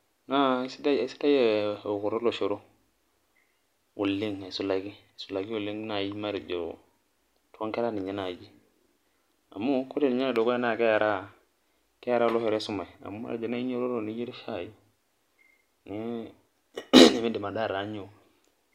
naa eisidai eokoto oloshoro loloikembe aisulaki toonkera ninye naaji ,amu ore ninye enedukuya naa keera oloshoro esumashu amu teninyototo naaji niyer shai nimidim ade atareshu